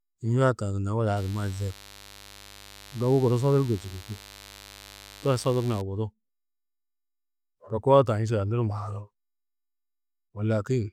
yunu yahatã gunna wadaha du mazi. Dobu guru sodur to sodur hunã wudu. To koo tani šeelduru maaro